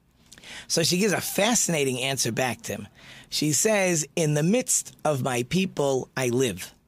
So she gives a fascinating answer back to him. She says, In the midst of my people, I live.